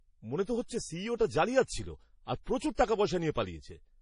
মনে তো হচ্ছে সিইওটা জালিয়াৎ ছিল আর প্রচুর টাকাপয়সা নিয়ে পালিয়েছে।